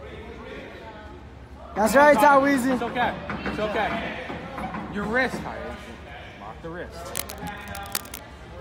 That's right, Taweezy. It's okay. It's okay. Your wrist, Ty. Lock the wrist.